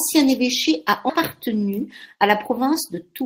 évêché a appartenu à la province de